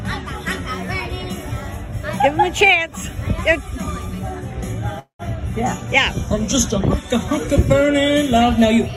Give him a chance. Yeah. Yeah. I'm just a hunk of hunk of burning love. Now you.